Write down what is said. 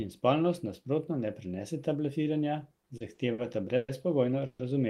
in spolnost nasprotno ne preneseta blefiranja, zahtevata brezpogojno